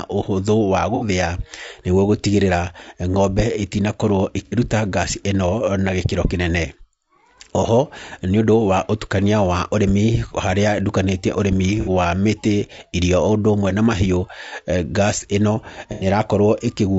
ũhũtho wa gũthĩya, nĩguo gũtigĩrĩra ng'ome itinakorwo ikĩruta ngaci ĩno na gĩkĩro kĩnene, oho, nĩũndũ wa ũtukania wa ũrĩmi, harĩa ndukanĩtie ũrĩmi wa mĩtĩ, irio, o ũndũ ũmwe na mahiũ, ngaci ũno ĩrakorwo